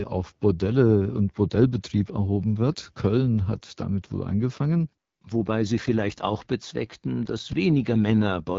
auf Bordelle und Bordellbetrieb erhoben wird. Köln hat damit wohl angefangen wobei sie vielleicht auch bezweckten, dass weniger Männer